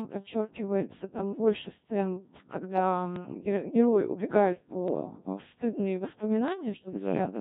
подчеркивается, там больше сцен, вот, когда гер- герои убегают по э, в стыдные воспоминания, чтобы да, спрятаться,